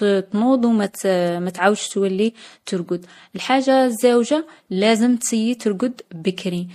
تنوض و ما تعاودش تولي ترقد. الحاجة الزاوجة لازم تسيي ترقد بكري،